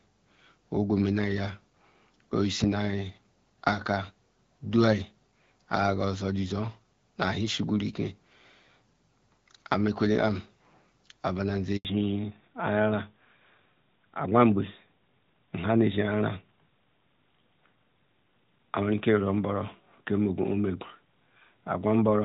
ogwcmrnai oyizinaka dual aygazonuzo na dn chgwurdez amekule am abanem zeziz ayara agherngbe hamek ayara qwered honborou kemisu o megu a ghar mbanay